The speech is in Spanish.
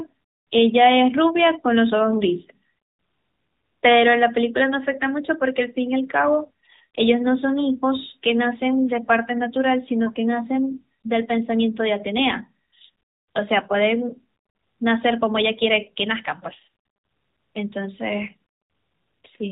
ella es rubia con los ojos grises. Pero en la película no afecta mucho porque al fin y al cabo ellos no son hijos que nacen de parte natural, sino que nacen del pensamiento de Atenea. O sea, pueden nacer como ella quiere que nazcan, pues. Entonces, sí,